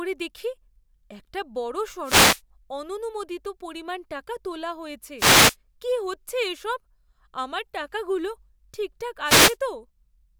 করে দেখি একটা বড়সড় অননুমোদিত পরিমাণ টাকা তোলা হয়েছে। কী হচ্ছে এসব? আমার টাকাগুলো ঠিকঠাক আছে তো?